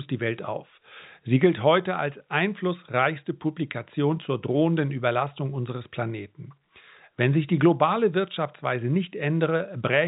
die Welt auf. Sie gilt heute als einflussreichste Publikation zur drohenden Überlastung unseres Planeten. Wenn sich die globale Wirtschaftsweise nicht ändere, brächen